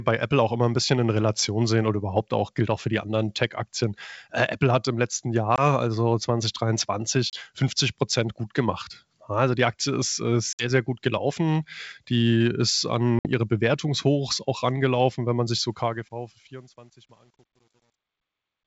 bei Apple auch immer ein bisschen in Relation sehen oder überhaupt auch, gilt auch für die anderen Tech-Aktien. Äh, Apple hat im letzten Jahr, also 2023, 50 Prozent gut gemacht. Also die Aktie ist, ist sehr gut gelaufen. Die ist an ihre Bewertungshochs auch rangelaufen, wenn man sich so KGV 24 mal anguckt oder sowas.